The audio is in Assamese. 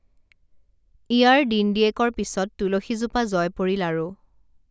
ইয়াৰ দিনদিয়েকৰ পিছত তুলসীজোপা জঁয় পৰিল আৰু